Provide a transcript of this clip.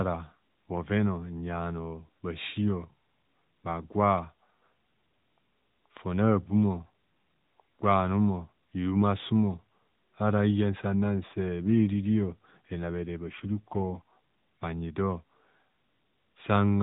boven nyi bhanoo bhasi bhagwa fon abum o hwa anum hiruma sum o hiyana sanaora enabere bha hijaany asi rukuo bhanyi do san